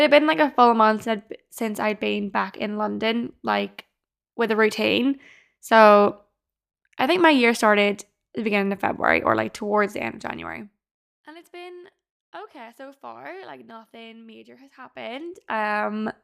had been like a full month since I'd been back in London, like with a routine. So I think my year started the beginning of February or like towards the end of January. And it's been okay so far. Like nothing major has happened. Um,